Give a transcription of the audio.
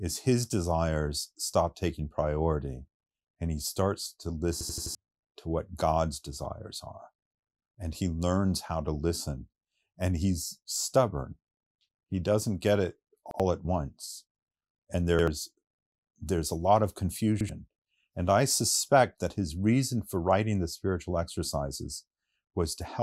is his desires stop taking priority and he starts to listen to what God's desires are. And he learns how to listen and he's stubborn. He doesn't get it all at once. And there's there's a lot of confusion. And I suspect that his reason for writing the spiritual exercises was to